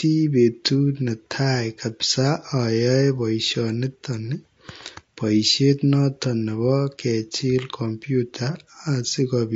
betut netai kabisa oyoe boisioniton nii , boishet noton nebo kechil kompyuta ii asikobit